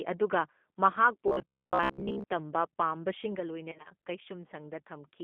ꯑꯗꯨꯒ ꯃꯍꯥꯛꯄꯨ ꯑꯇꯣꯞꯄ ꯅꯤꯡꯇꯝꯕ ꯄꯥꯝꯕꯁꯤꯡꯒ ꯂꯣꯏꯅꯅ ꯀꯩꯁꯨꯝꯁꯪꯗ ꯊꯝꯈꯤ꯫